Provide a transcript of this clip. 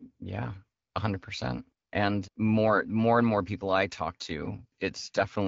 Yeah, 100%. And more more and more people I talk to, it's definitely